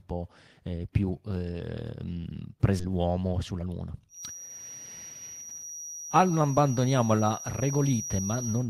po' eh, più eh, presente dell'uomo sulla Luna non abbandoniamo la regolite, ma non